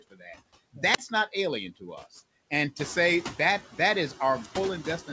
for that. Right. That's not alien to us. And to say that that is our goal and